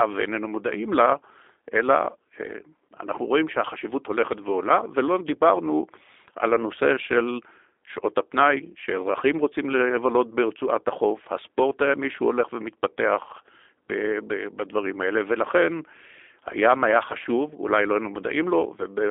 ואיננו מודעים לה, אלא אה, אנחנו רואים שהחשיבות הולכת ועולה, ולא דיברנו על הנושא של שעות הפנאי, שאזרחים רוצים לבלות ברצועת החוף, הספורט הימי שהוא הולך ומתפתח בדברים האלה, ולכן... הים היה חשוב, אולי לא היינו מודעים לו, ובאמת